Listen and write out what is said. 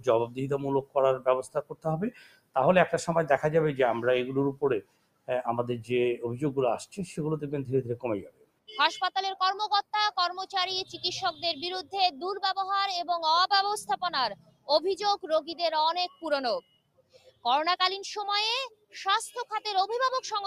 জবাবদিহিতামূলক করার ব্যবস্থা করতে হবে তাহলে একটা সময় দেখা যাবে যে আমরা এগুলোর উপরে আমাদের যে অভিযোগগুলো আসছে সেগুলো দেখবেন ধীরে ধীরে কমে যাবে হাসপাতালের কর্মকর্তা কর্মচারী চিকিৎসকদের বিরুদ্ধে দুর্ব্যবহার এবং অব্যবস্থাপনার অভিযোগ রোগীদের অনেক পুরনো করোনাকালীন সময়ে স্বাস্থ্য খাতের অভিভাবক